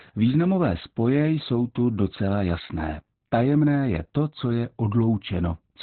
Významové spoje jsou tu docela jasné. Tajemné je to, co je odloučeno,